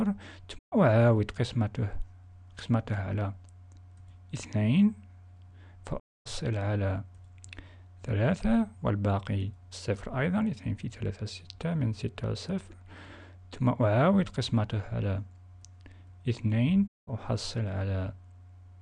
ثم أعاود قسمته قسمته على اثنين فأحصل على ثلاثة والباقي صفر أيضا اثنين في ثلاثة ستة من ستة صفر ثم أعاود قسمته على اثنين فأحصل على